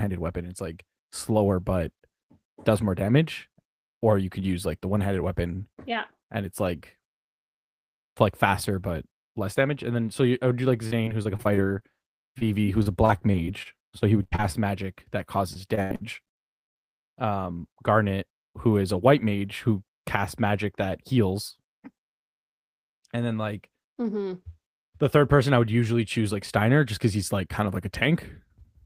one-handed weapon it's like slower but does more damage or you could use like the one-handed weapon. Yeah. And it's like it's like faster but less damage. And then so you I oh, would do like Zidane who's like a fighter, Vivi who's a black mage, so he would cast magic that causes damage. Um Garnet who is a white mage who casts magic that heals. And then like mm-hmm. the third person I would usually choose like Steiner just cuz he's like kind of like a tank.